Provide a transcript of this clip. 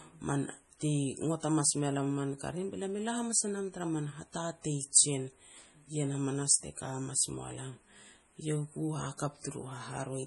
man, ti ngot hamas mea lam man ka ri ien be lam e la hamas a nam tara man hatatei jen. Ien hamanas te ka hamas mua lam. Eiau ku hahakap turu haharoi